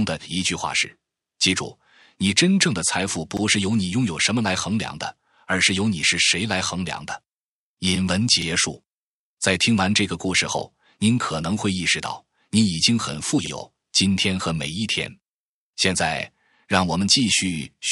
的一句话是：“记住，你真正的财富不是由你拥有什么来衡量的，而是由你是谁来衡量的。”引文结束。在听完这个故事后，您可能会意识到，你已经很富有。今天和每一天。现在，让我们继续